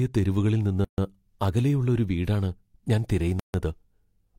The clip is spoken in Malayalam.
തെരുവുകളിൽ നിന്ന് അകലെയുള്ള ഒരു വീടാണ് ഞാൻ തിരയുന്നത്,